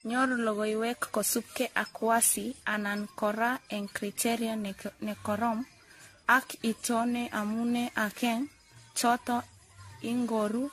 Nyor logoiwek kosubke ak wasi anan kora eng kriteria nekorom, ak iton amune akeng choto ingoru